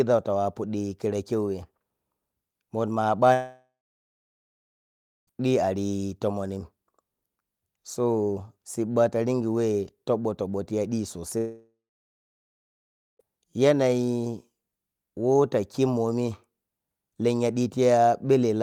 khizau ta wopuɗɗi khira chiwei moma bangi ɗhi ariyi tomon ni so siɓɓa ta ringi whe toɓɓo-toɓɓo tiya ɗhi sosai yanayi whontakhi momi lenya ɗhi tiya belela